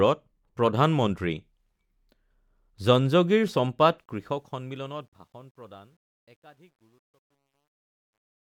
প্ৰধানমন্ত্ৰীঃ জঞ্জগিৰ চম্পাত কৃষক সন্মিলনত ভাষণ প্ৰদান একাধিক গুৰুত্বপূৰ্ণ প্ৰকল্পৰ